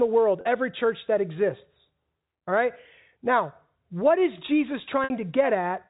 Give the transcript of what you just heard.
the world, every church that exists. All right? Now, what is Jesus trying to get at